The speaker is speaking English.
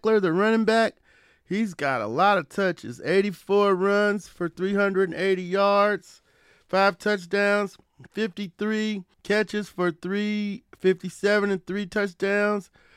the running back. He's got a lot of touches 84 runs for 380 yards, five touchdowns, 53 catches for 357 and three touchdowns.